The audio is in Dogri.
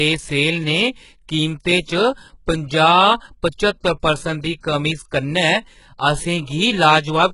डे सेल ने कीमतें च पंजाह्-पच्हत्तर परसेंट दी कमी कन्नै असें गी लाजवाब